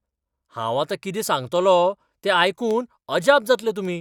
आतां हांव कितें सांगतलों ते आयकून अजाप जातले तुमी.